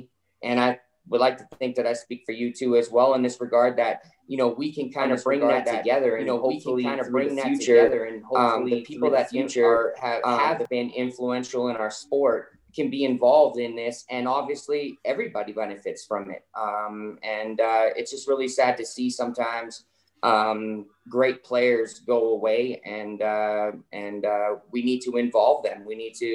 and I would like to think that I speak for you too as well in this regard, that, you know, we can kind of bring that together and hopefully through the future. Um, the people that in, are have, have been influential in our sport can be involved in this, and obviously everybody benefits from it. Um, and uh, it's just really sad to see sometimes um, great players go away, and uh, and uh, we need to involve them. We need to